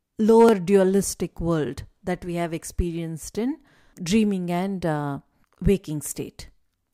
lower dualistic world that we have experienced in dreaming and uh, waking state.